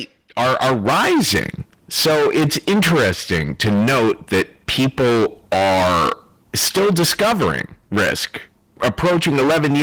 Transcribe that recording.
are, are rising. So it's interesting to note that people are still discovering risk. Approaching 11